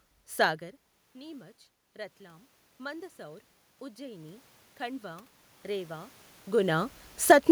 Sagar, Neemuch, Ratlam, Mandsaur, Ujjain, Khandwa, Rewa, Guna,